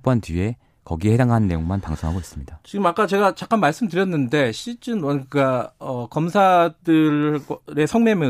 확보한 뒤에 거기에 해당하는 내용만 방송하고 있습니다. 지금 아까 제가 잠깐 말씀드렸는데 시즌 1 그러니까 어, 검사들의 성매매